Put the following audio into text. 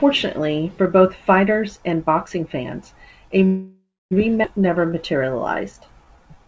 Unfortunately for both fighters and boxing fans, a rematched never materialized.